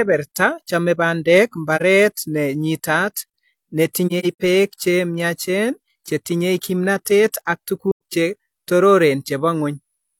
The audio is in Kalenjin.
kebeberta chame bandek mbareet ne nyiitaat, ne tinyei peek che myachen che tinyei kimnateet ak tuguuk che torooreen che po ng'wony.